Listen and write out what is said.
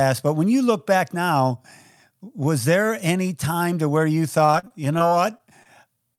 fast but when you look back now was there any time to where you thought you know what